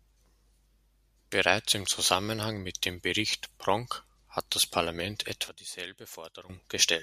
Bereits im Zusammenhang mit dem Bericht Pronk hat das Parlament etwa dieselbe Forderung gestellt.